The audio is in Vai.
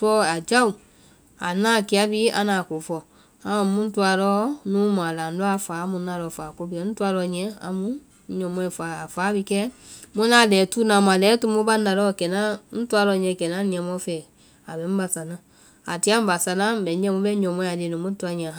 tɔɔ a jao, a naã kiya bhii anda a kofɔ, amu mu toa lɔɔ nu amu muã laŋ andɔ a faa, amu mu naã faa ko bhii yɔ, ŋ toa lɔɔ nyiɛ kɛ ŋ nyɔmɔɛ a faa. A faa bhii kɛ́, mua na lɛɛtuu naã, muã lɛɛtuu mu baŋnda lɔɔ, kɛ naa, ŋ toa lɔɔ nyiɛ kɛ na niamɔɔ fɛɛ, a bɛ ŋ basa naã, a tia ŋ basa naã, mbɛ nyiɛ, mu bɛ ŋ nyɔmɔɛ a leŋɛ nu, mu toa niyɛ